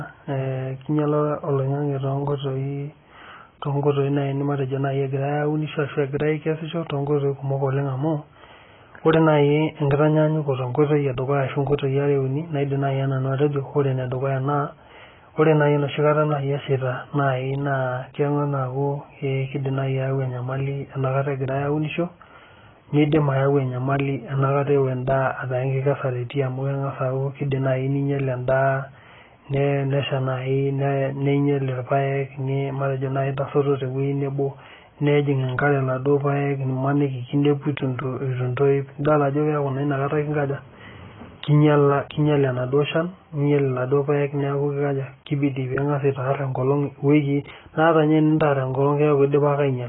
oloingangi matejo egirai aunisho egirai akesisho tonkoitoi kumok oleng amu ore enkitanyanyuko edukuya na kaidim atejo ore nai enoshikata eshaita nakidim ayau enyamali egirai aunisho nidim ayau enyamali aa enkesare etiiki amu kidim naininyalbendaa nesha ninyel irpaek matejo nejing enkare laduo paek matejo kinepua ituntoip nifol ajo kinyala enaduo shani neaku kiko aja kibidi pingasa aitoosho enkolong na keaku kinayala